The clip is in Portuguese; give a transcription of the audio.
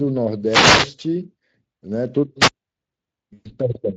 o Nordeste, né? Todo...